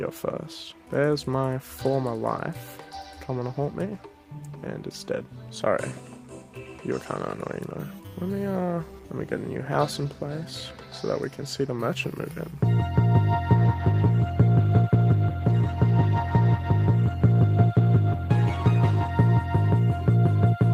first. There's my former life. Come and haunt me. And it's dead. Sorry. You were kind of annoying though. Let me, uh... Let me get a new house in place so that we can see the merchant move in.